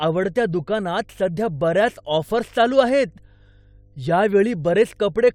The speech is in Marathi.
आवडत्या दुकानात सध्या बऱ्याच ऑफर्स चालू आहेत. यावेळी बरेच कपडे